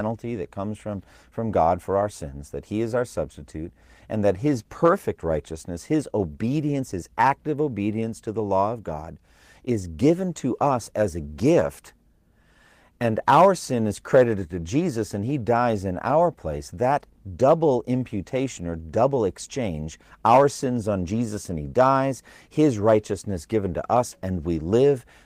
penalty that comes from, from God for our sins, that he is our substitute, and that his perfect righteousness, his obedience, his active obedience to the law of God, is given to us as a gift and our sin is credited to Jesus and he dies in our place, that double imputation or double exchange, our sins on Jesus and he dies, his righteousness given to us and we live,